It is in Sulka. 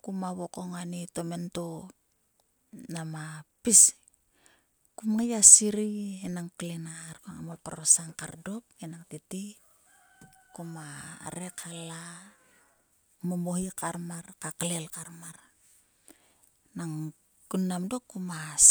koma vokong a ni tomento nama pis kumn ngai gia svei enang klenar ko ngam koul korosang kar dok enang tete koma ve khalla momohi kar klel kar mar. Nang kun mnam dok koma